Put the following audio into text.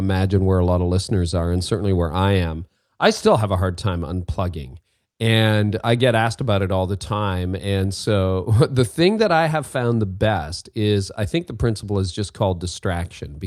imagine where a lot of listeners are and certainly where I am. I still have a hard time unplugging. And I get asked about it all the time. And so the thing that I have found the best is I think the principle is just called distraction